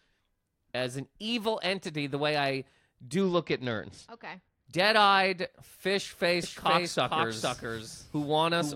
as an evil entity the way I do look at nerds. Okay. Dead-eyed, fish-faced cocksuckers who want us